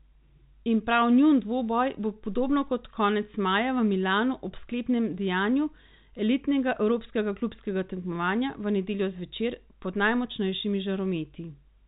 In prav njun dvoboj bo podobno kot konec maja v Milanu ob sklepnem dejanju elitnega evropskega klubskega tekmovanja, v nedeljo zvečer, pod najmočnejšimi žarometi.